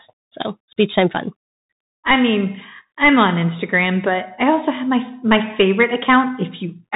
So Speech Time Fun. I mean, I'm on Instagram, but I also have my my favorite account. If you